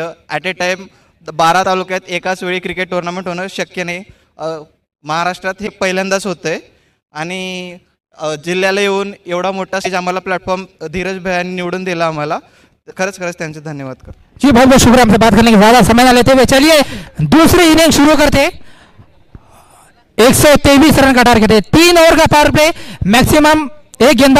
at a time बारा तालुक्यात एकाच वेळी क्रिकेट टुर्नामेंट होणं शक्य नाही महाराष्ट्रात हे पहिल्यांदाच होतं आहे आणि जिल्ह्याला येऊन एवढा मोठा स्टेज आम्हाला प्लॅटफॉर्म धीरज निवडून दिला आम्हाला खरंच खरंच त्यांचे धन्यवाद करतो जी बहुत बहुत शुभराम बात करने के बाद समय लेते हुए चलिए दूसरी इनिंग शुरू करते हैं 123 रन का टारगेट है तीन ओवर का पावर प्ले मैक्सिमम एक गेंदबाज